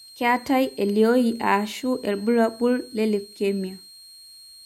keetae elioi ashu ilbulabul le leukemia.